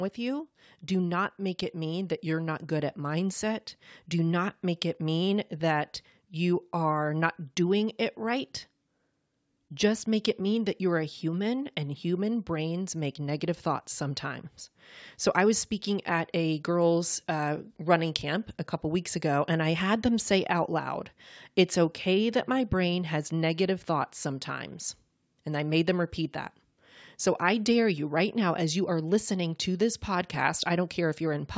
with you. Do not make it mean that you're not good at mindset. Do not make it mean that you are not doing it right. Just make it mean that you're a human and human brains make negative thoughts sometimes. So I was speaking at a girls' uh, running camp a couple weeks ago and I had them say out loud, It's okay that my brain has negative thoughts sometimes. And I made them repeat that. So I dare you right now, as you are listening to this podcast, I don't care if you're in